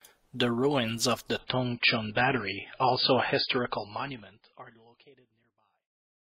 The ruins of the Tung Chung Battery, also a historical monument, are located nearby.